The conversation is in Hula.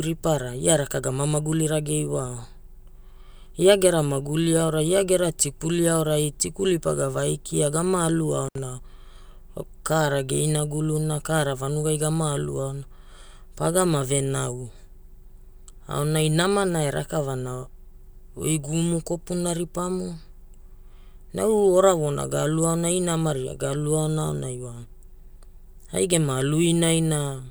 ripara, ia raka gama maguli rage iwao. ia gera maguli aorai ia gera tikuli aorai, tikuli paga va aikia, gama alu aona. ka ara ge inaguluna, ka ra vanugai gama alu aona, pagama venau aonai namana e rakavana, oi guumu kopuna ripamu. Na au ora voona ga alu aona, ina ama ria ga alu aonai wa, ai gema alu inaina